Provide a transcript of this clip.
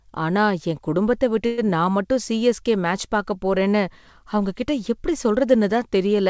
ஆனா என் குடும்பத்த விட்டுட்டு நான் மட்டும் சி.எஸ்.கே. மேட்ச் பாக்க போறேன்னு அவங்க கிட்ட எப்படி சொல்றதுனு தான் தெரியல.